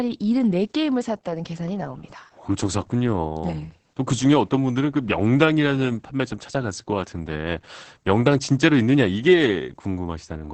74게임을 샀다는 계산이 나옵니다. 엄청 샀군요. 네. 또그 중에 어떤 분들은 그 명당이라는 판매점 찾아갔을 것 같은데 명당 진짜로 있느냐 이게 궁금하시다는